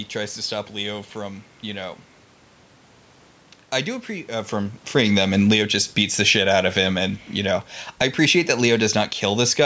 tries to stop Leo from you know. I do appreciate uh, from freeing them, and Leo just beats the shit out of him, and you know I appreciate that Leo does not kill this